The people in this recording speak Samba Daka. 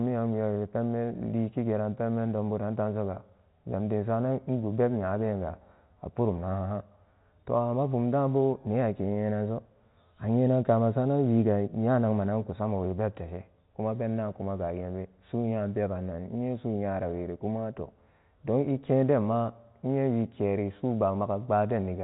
nmawe leb liki geran penmen don buran ran taan soga gam dim nma saranan nyawe been ga a purum nagan haan, to amma bum daan bo ne ake nyenan so a nyena ka mesara nan wiga nya nag manan nku samo we beb dere kuma pendaan bo kagi suun nyaan bebannan nye su nyara weri kumato don i keen denma nyewi kerisuu bamaga pbadeniga.